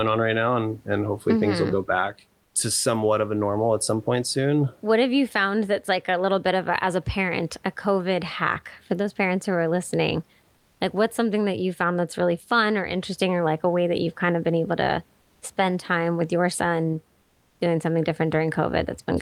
on right now and and hopefully mm-hmm. things will mm-hmm. go back to somewhat of a normal at some point soon what have you found that's like a little bit of a, as a parent a covid hack for those parents who are listening like what's something that you found that's really fun or interesting or like a way that you've kind of been able to spend time with your son doing something different during covid that's been